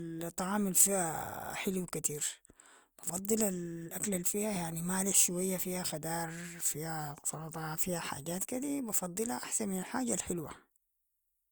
الطعام الفيها حلو كتير، بفضل الأكل الفيها يعني مالح شوية، فيها خدار، فيها سلطة، فيها حاجات كدي بفضلا أحسن من الحاجة الحلوة.